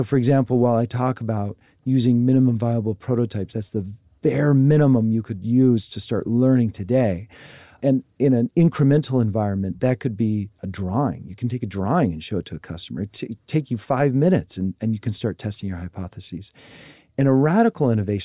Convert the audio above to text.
for example, while I talk about using minimum viable prototypes, that's the bare minimum you could use to start learning today. And in an incremental environment, that could be a drawing. You can take a drawing and show it to a customer. It t- take you five minutes and, and you can start testing your hypotheses. In a radical innovation